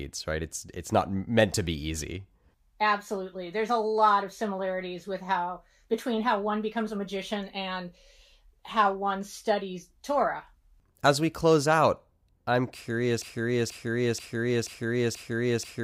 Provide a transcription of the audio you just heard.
weeds, right? It's it's not meant to be easy. Absolutely. There's a lot of similarities with how between how one becomes a magician and how one studies Torah. As we close out, I'm curious,